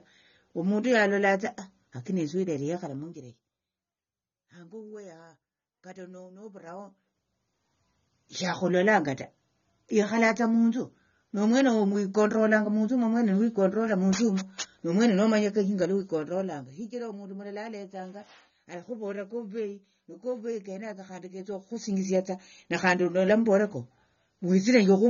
omundu uyu alolatsa aknesi huno lero yekhala munjira shi hango huwe yaha kata noviraho shakhulolanga ta yekhalatsa munthu nomwene wikondrolanga munthu omo omwene niwikondrola munthu omu nomwene nomanyire shinga luwikondrolanga shichira omundu mulala aletsanga alakhuvolera kovuvehi nokovuvehi kanaka khandi ketsa okhusinyisiatsa nekhandi olamumbolera ko witsirenje